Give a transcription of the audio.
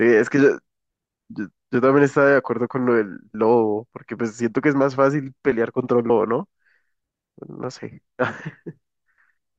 es que yo, Yo, yo también estaba de acuerdo con lo del lobo, porque pues siento que es más fácil pelear contra un lobo, ¿no? No sé.